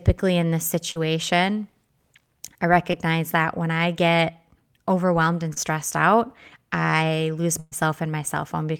typically in this situation, I recognize that when I get overwhelmed and stressed out, I lose myself in my cell phone